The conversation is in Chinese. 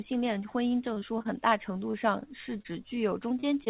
性恋婚姻证书很大程度上是只具有中间阶